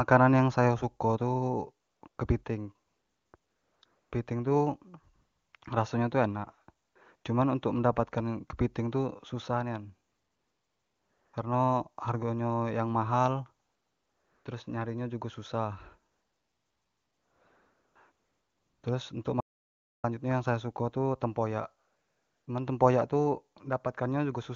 makanan yang sayo suko tu kepiting, kepiting tu raso nyo tu enak cuman untuk mendapatkan kepiting tu susah nian kareno hargo nyo yang mahal terus nyari nyo jugo susah, terus untuk selanutnyo yang sayo suko tu tempoyak, cuman tempoyak tu mendapatkan nyo jugo